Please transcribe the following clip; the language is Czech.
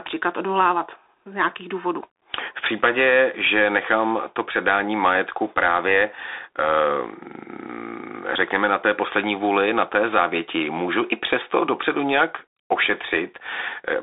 například odvolávat z nějakých důvodů. V případě, že nechám to předání majetku právě, eh, řekněme, na té poslední vůli, na té závěti, můžu i přesto dopředu nějak ošetřit eh,